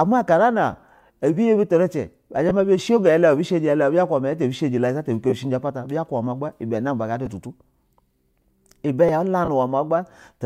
abu yabi tricɛ a zha ma bu hin shano yala bizha ba kuba ma yalata a bu shani la jita ata a bu kapishɛjɛ ibɛ tana ba ga ta tutu, ibɛ yalanɛ wamagba